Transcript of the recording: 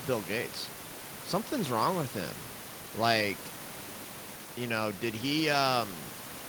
Bill Gates. Something's wrong with him. Like you know, did he um